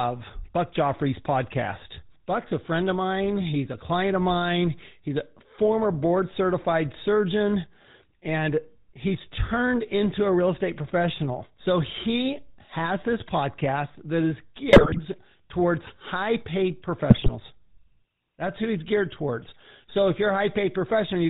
Buck Joffrey's podcast. Buck's a friend of mine. He's a client of mine. He's a former board certified surgeon and he's turned into a real estate professional. So he has this podcast that is geared towards high paid professionals. That's who he's geared towards. So if you're a high paid professional, you're